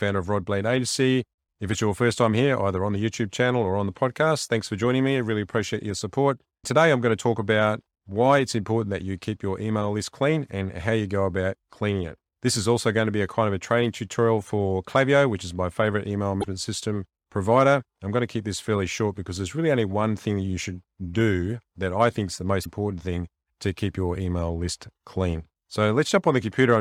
founder of Rod Bland Agency. If it's your first time here, either on the YouTube channel or on the podcast, thanks for joining me. I really appreciate your support. Today, I'm going to talk about why it's important that you keep your email list clean and how you go about cleaning it. This is also going to be a kind of a training tutorial for Klaviyo, which is my favorite email management system provider. I'm going to keep this fairly short because there's really only one thing that you should do that I think is the most important thing to keep your email list clean. So let's jump on the computer. I'm